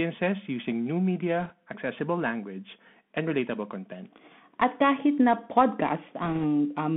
audiences using new media, accessible language, and relatable content. At kahit na podcast ang uh,